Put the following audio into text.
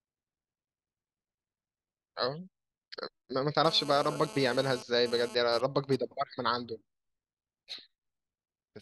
اه ما ما تعرفش بقى ربك بيعملها ازاي بجد يعني ربك بيدبرها من عنده